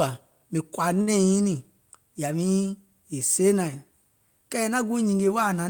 mìŋ kɔ̀ȧ nɛ̀ɛ̀ŋ nyiŋ niìŋ yè seenȧìŋ, kɛɛ è naŋ guùŋ nyìngè wèè aŋ hnàŋ